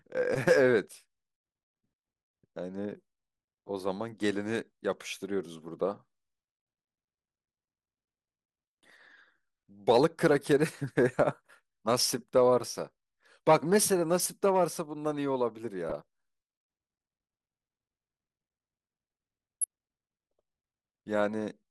E- Evet. Yani o zaman gelini yapıştırıyoruz burada. Balık krakeri veya nasipte varsa. Bak mesela nasipte varsa bundan iyi olabilir ya. Yani